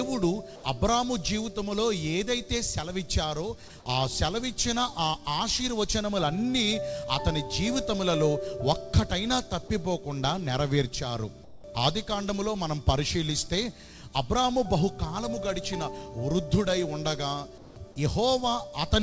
దేవుడు అబ్రాము జీవితంలో ఏదైతే సెలవిచ్చారో ఆ సెలవిచ్చిన ఆ ఆశీర్వచనములన్నీ అతని జీవితములలో ఒక్కటైనా తప్పిపోకుండా నెరవేర్చారు ఆదికాండములో మనం పరిశీలిస్తే అబ్రాహము బహుకాలము గడిచిన వృద్ధుడై ఉండగా యహోవా